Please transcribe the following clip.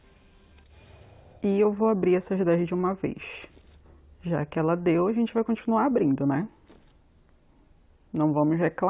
e eu vou abrir essas 10 de uma vez. Já que ela deu, a gente vai continuar abrindo, né? Não vamos